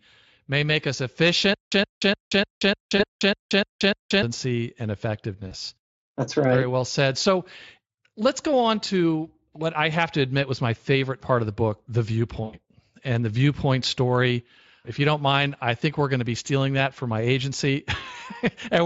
may make us efficient, relevancy and effectiveness. That's right. Very well said. So let's go on to what I have to admit was my favorite part of the book, the viewpoint and the viewpoint story if you don't mind, I think we're going to be stealing that from my agency. and